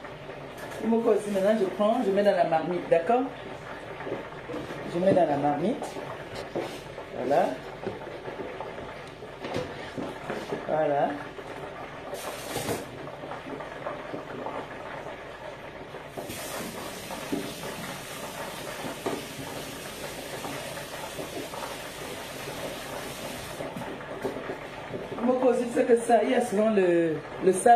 maintenant je prends, je mets dans la marmite, d'accord Je mets dans la marmite. Voilà. Voilà. Moko, c'est que ça, il y a souvent le sable